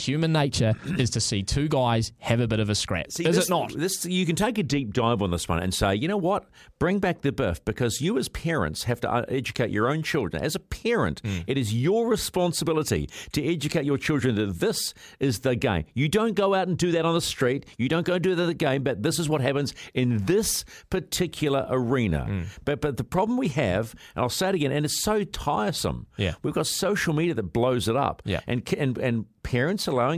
human nature is to see two guys have a bit of a scrap. See, is this, it not? This you can take a deep dive on this one and say, you know what, bring back the biff because you as parents have to uh, educate your own children. As a parent, mm. it is your responsibility to educate your children that this is the game. You don't go out and do that on the street. You don't go and do that in the game, but this is what happens in this particular arena. Mm. But but the problem we have, and I'll say it again, and it's so tiresome. Yeah, we've got social media that blows it up. Yeah, and and, and parents allowing